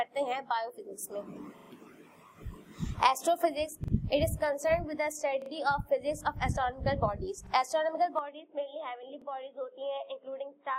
पढ़ते हैं बायोफिजिक्स में astrophysics it is concern with the study of physics of astronomical bodies astronomical bodies mainly heavenly bodies होती हैं including stars